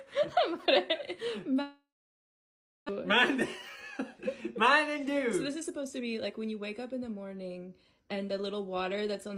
put it. Mountain, Mountain Dew. So this is supposed to be like when you wake up in the morning and the little water that's on